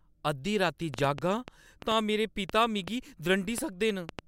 अद्धी राती जागां तां मेरे पिता मिगी द्रंडी सकदे न।